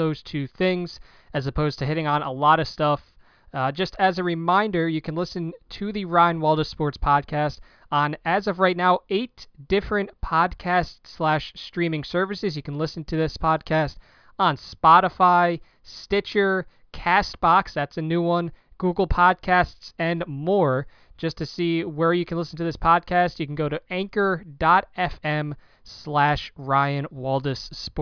those two things as opposed to hitting on a lot of stuff. Uh, just as a reminder, you can listen to the Ryan Waldus Sports Podcast on, as of right now, eight different podcast slash streaming services. You can listen to this podcast on Spotify, Stitcher, Castbox, that's a new one, Google Podcasts, and more just to see where you can listen to this podcast, you can go to anchor.fm slash Ryan Waldus Sports